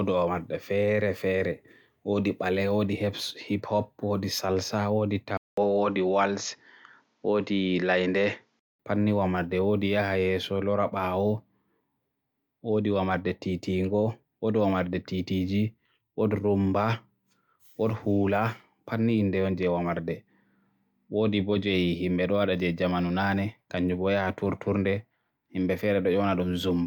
ɗon feere feere e no ɓuri maa ko fowru e leydi. Ko darii bale, hip hop, salsaa, tango, waltz, e bureekdans. E jamma, ɓe woodi taap dans, darii contemporeeri, darii jaaz, e darii e baafal. E Espaañ ɓe waɗi flamenko, e Amerik ɓe naatnata sowiŋ, fookstrɔt, layin dans e chaa-chaa. E Indiya, ɓe woodi bhangra, kaathak e bharatanatyam. K-Pop darii e Kore ɓe jogii ngoni kala. Dariiji gotel kadi ɓe waɗi zumbaa, reggeton, saambaa, kumbiyaa, rumbaa, dariyol highland e dariiji Afrik tradisonaal sey Adumu e Bata. Hulaa ko darii ɓe Hawaay, e ɓe woodi poole dari, kroomp e roboot dari. Kala darii waɗi fannu mum e ko woni ko hunyugo, jangugo walla ɓamtugo